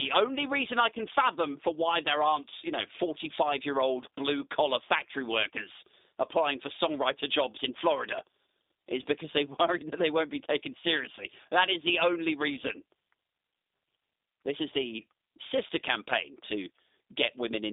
only reason I can fathom for why there aren't, you know, 45 year old blue collar factory workers applying for songwriter jobs in Florida is because they worry that they won't be taken seriously. That is the only reason. This is the sister campaign to get women